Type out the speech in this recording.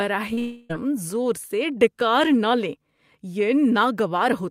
براہ کرم زور سے ڈکار نہ لیں، یہ ناگوار